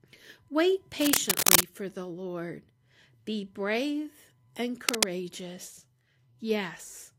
Wait patiently for the Lord. Be brave and courageous. Yes,